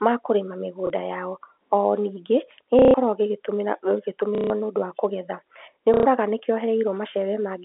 makũrima mĩgunda yao. O ningĩ, nĩgĩkoragwo gĩgĩtumĩra gĩgĩtũmĩrwo nĩundũ wa kũgetha. Nĩũkoraga nĩkĩohereirwo macembe mangĩ